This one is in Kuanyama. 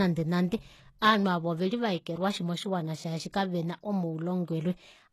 nande nande aanhu aava oveli vaekelwashi moshiwana shaashi kavena omaulongelwe